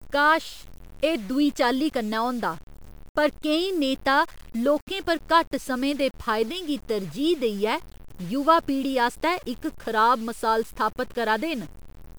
काश, एह् दूई चाल्ली कन्नै होंदा, पर केईं नेता लोकें पर घट्ट समें दे फायदें गी तरजीह् देइयै युवा पीढ़ी आस्तै इक खराब मसाल स्थापत करा दे न।